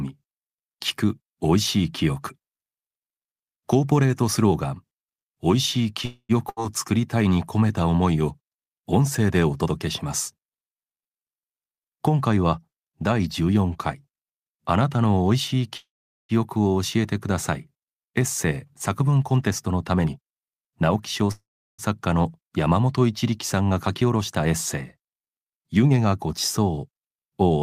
組、聞く美味しい記憶。コーポレートスローガン、美味しい記憶を作りたいに込めた思いを音声でお届けします。今回は第14回、あなたの美味しい記憶を教えてください。エッセイ作文コンテストのために、直木賞作家の山本一力さんが書き下ろしたエッセイ、湯気がごちそうを